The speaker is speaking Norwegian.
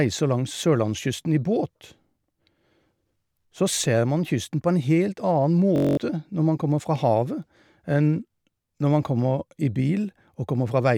reiser langs Sørlandskysten i båt, så ser man kysten på en helt annen måte når man kommer fra havet, enn når man kommer i bil og kommer fra